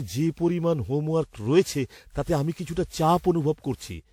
যে পরিমাণ হোমওয়ার্ক রয়েছে তাতে আমি কিছুটা চাপ অনুভব করছি!